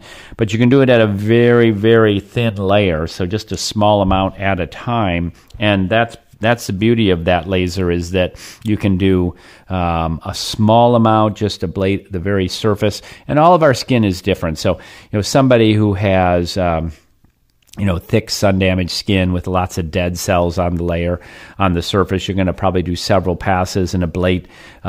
but you can do it at a very, very thin layer, so just a small amount at a time. And that's that's the beauty of that laser is that you can do um, a small amount just ablate the very surface. And all of our skin is different. So you know somebody who has um, you know, thick sun damaged skin with lots of dead cells on the layer on the surface. You're going to probably do several passes and ablate